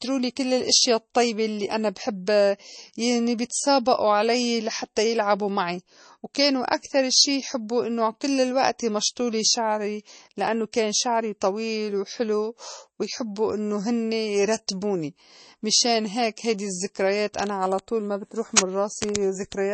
يشترولي كل الإشيا الطّيبة الّي أنا بحِبّا، يعني بيتسابئو عليّ لحتّى يلعبو معي. وكانو أكتر شي يحبّو إنّو كل الوئت يمشطولي شعري لإنّو كان شعري طويل وحلو ويحبّو إنّو هنّي يرتبوني، مِشان هيك هيدي الزّكريات أنا علطول ما بتروح من راسي زكريات